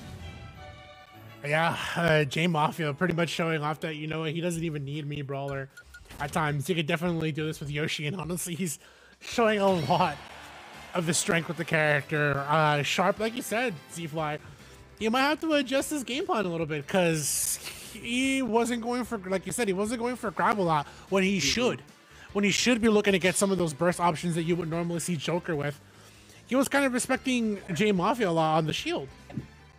Yeah, uh, J Mafia pretty much showing off that you know he doesn't even need Mii Brawler. At times he could definitely do this with Yoshi, and honestly he's showing a lot of the strength with the character. Uh, sharp, like you said, Z Fly. You might have to adjust his game plan a little bit because he wasn't going for, like you said, he wasn't going for grab a lot when he mm-hmm. should, when he should be looking to get some of those burst options that you would normally see Joker with. He was kind of respecting J Mafia a lot on the shield.